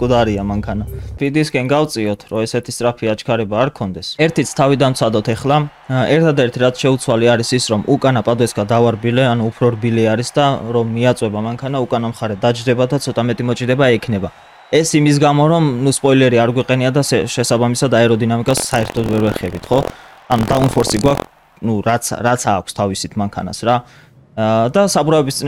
მკვდარია მანქანა ფიდისკენ გავწიოთ რომ ესეთი სტრაფი აჩქარება არ კონდეს ერთიც თავი დამცადოთ ეხლა ერთადერთი რაც შეუცვალი არის ის რომ უკანა პადესკა დავარბილე ან უფრო რბილი არის და რომ მიაწובה მანქანა უკანა მხარე დაჯდება და ცოტა მეტი მოჭდება ექნება ეს იმის გამო რომ ნუ სპოილერი არ გვიყენია და შესაბამისად აეროდინამიკას საერთოდ ვერ ვეხებით, ხო? ან დაუნფორსი გვაქვს, ნუ რაც რაც აქვს თავისით მანქანას რა. და საბურავების